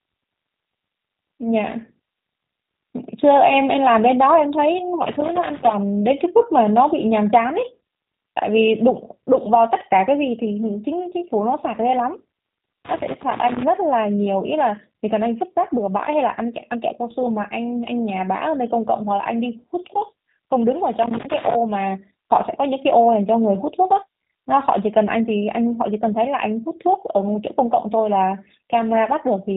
nhà xưa em em làm bên đó em thấy mọi thứ nó an toàn đến cái mức mà nó bị nhàm chán ấy tại vì đụng đụng vào tất cả cái gì thì chính chính phủ nó phạt ghê lắm nó sẽ phạt anh rất là nhiều ý là chỉ cần anh vứt rác bừa bãi hay là ăn kẹo ăn kẹo cao su mà anh anh nhà bã ở nơi công cộng hoặc là anh đi hút thuốc không đứng vào trong những cái ô mà họ sẽ có những cái ô dành cho người hút thuốc á nó họ chỉ cần anh thì anh họ chỉ cần thấy là anh hút thuốc ở một chỗ công cộng thôi là camera bắt được thì